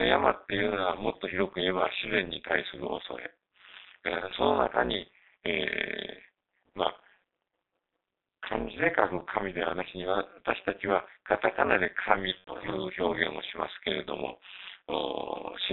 山っていうのはもっと広く言えば自然に対する恐れその中に、えー、まあ漢字で書く神ではなしに私たちはカタカナで神という表現をしますけれども、神